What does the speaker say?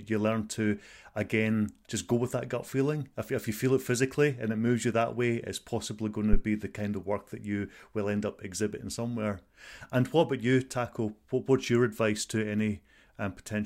you learn to again just go with that gut feeling. If if you feel it physically and it moves you that way, it's possibly going to be the kind of work that you will end up exhibiting somewhere. And what about you, Tako? What, what's your advice to any um, potential